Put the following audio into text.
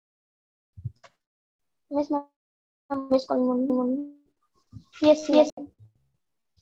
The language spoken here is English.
Miss, miss Miss Yes, ma'am.